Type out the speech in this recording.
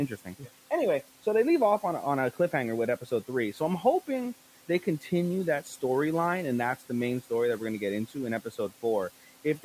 interesting. Yeah. Anyway, so they leave off on on a cliffhanger with episode three. So I'm hoping they continue that storyline, and that's the main story that we're going to get into in episode four. If